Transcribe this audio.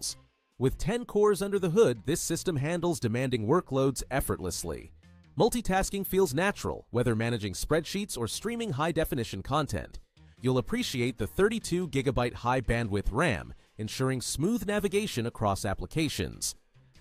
With 10 cores under the hood, this system handles demanding workloads effortlessly. Multitasking feels natural, whether managing spreadsheets or streaming high-definition content. You'll appreciate the 32GB high-bandwidth RAM, ensuring smooth navigation across applications.